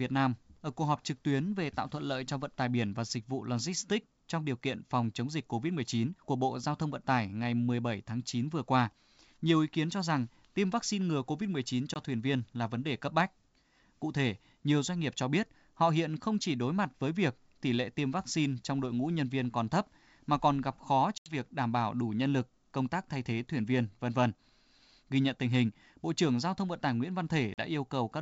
Việt Nam, ở cuộc họp trực tuyến về tạo thuận lợi cho vận tải biển và dịch vụ logistics trong điều kiện phòng chống dịch COVID-19 của Bộ Giao thông Vận tải ngày 17 tháng 9 vừa qua. Nhiều ý kiến cho rằng tiêm vaccine ngừa COVID-19 cho thuyền viên là vấn đề cấp bách. Cụ thể, nhiều doanh nghiệp cho biết họ hiện không chỉ đối mặt với việc tỷ lệ tiêm vaccine trong đội ngũ nhân viên còn thấp, mà còn gặp khó trong việc đảm bảo đủ nhân lực, công tác thay thế thuyền viên, vân vân. Ghi nhận tình hình, Bộ trưởng Giao thông Vận tải Nguyễn Văn Thể đã yêu cầu các